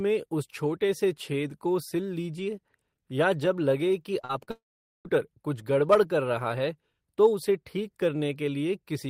में उस छोटे से छेद को सिल लीजिये या जब लगे की आपका कम्प्यूटर कुछ गड़बड़ कर रहा है तो उसे ठीक करने के लिए किसी